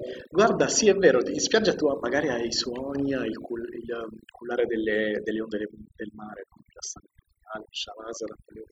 guarda sì è vero, d in spiaggia tu magari hai i suoni, hai il cul il mhmm, cullare delle delle onde de del mare, no, un rilassamento finale, un shavasana con le onde